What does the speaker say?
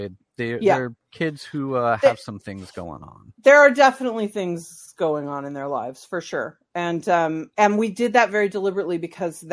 they yeah. they're kids who uh, have they, some things going on. There are definitely things going on in their lives for sure, and um and we did that very deliberately because